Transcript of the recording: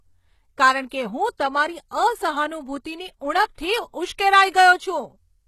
કારણ કે હું તમારી અસહાનુભૂતિની ઉણપથી ઉશ્કેરાઈ ગયો છું.